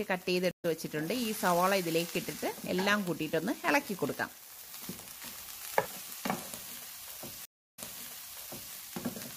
cut ചെയ്തെടുത്ത് വെച്ചിട്ടുണ്ട് ഈ സവാള ഇതിലേക്ക് ഇട്ടിട്ട് എല്ലാം കൂട്ടിയിട്ടൊന്ന് ഇളക്കി കൊടുക്കാം